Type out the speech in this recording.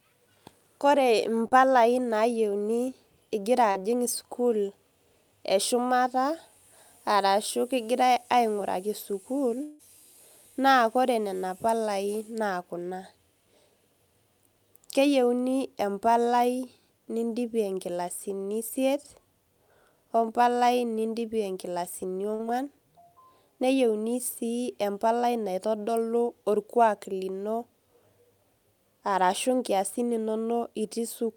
Kore impalai nayeuni igira ajing sukuul eshumata arashu kegirai ainguraki sukuul naa kore nena palaii naa kuna, keyeuni impalai nindipie nkilasini isiet impalai nindipie inkilasini ongwan, neyeuni sii impalai naitodolu orkuak lino arashu nkiasin inono itii